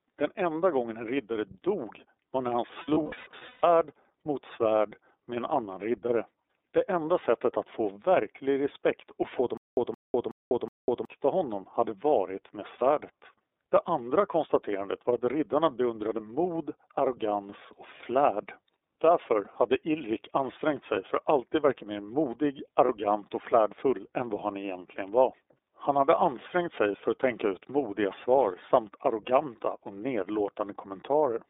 Den enda gången en riddare dog var när han slogs svärd mot svärd med en annan riddare. Det enda sättet att få verklig respekt och få de frukta honom hade varit med svärdet. Det andra konstaterandet var att riddarna beundrade mod, arrogans och flärd. Därför hade Ilrik ansträngt sig för att alltid verka mer modig, arrogant och flärdfull än vad han egentligen var. Han hade ansträngt sig för att tänka ut modiga svar samt arroganta och nedlåtande kommentarer.